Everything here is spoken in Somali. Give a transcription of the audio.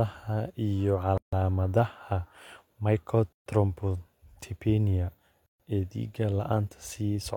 iyo calaamadaha Macrothrombocytopenia ee dhega la'aanta sii